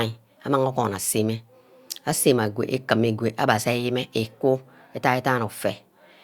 agmag orgun aseme, aseme ago ikim, ikim igo abbe asiame, iku adadan offa